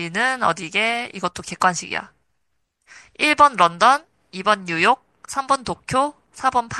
도시는 어디게? 이것도 객관식이야. 1번 런던, 2번 뉴욕, 3번 도쿄, 4번